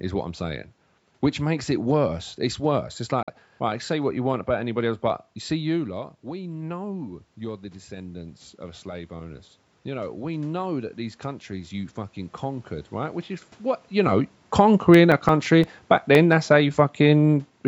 is what I'm saying, which makes it worse. It's worse. It's like, right, say what you want about anybody else, but you see, you lot, we know you're the descendants of slave owners. You know, we know that these countries you fucking conquered, right? Which is what, you know, conquering a country back then, that's how you fucking